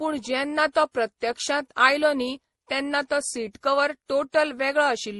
पूण जेन्ना तो प्रत्यक्षांत आयलो न्ही तेन्ना तो सीट कवर टोटल वेगळो आशिल्लो.